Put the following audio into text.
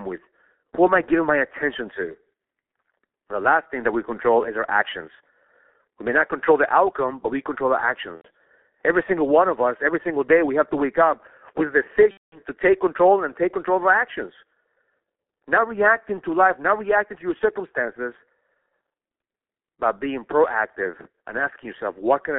with? Who am I giving my attention to? And the last thing that we control is our actions. We may not control the outcome, but we control our actions. Every single one of us, every single day, we have to wake up with a decision to take control and take control of our actions. Not reacting to life, not reacting to your circumstances, but being proactive and asking yourself, what can I